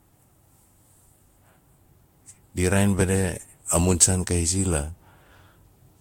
Di raain bane a mun saan ka izi la